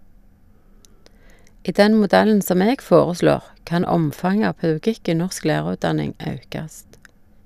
I den modellen som eg foreslår, kan omfanget av pedagogikk i norsk lærarutdanning aukast.